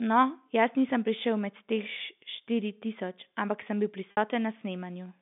No, jaz nisem prišel med teh štiri tisoč, ampak sem bil prisoten na snemanju.